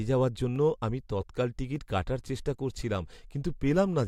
যাওয়ার জন্য আমি তৎকাল টিকিট কাটার চেষ্টা করছিলাম কিন্তু পেলাম না